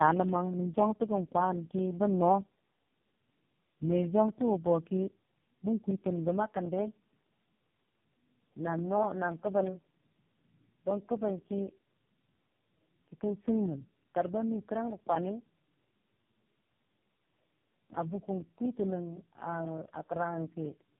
nən jwangte kon kwanki bonno me jeutewe bo ki bon kwitən gəmaa kəndai nan no nan kəbal bon kəbəl ki koko sekmon ka ba nui kərang ro kwan a bwən kwitannan a karangngi ki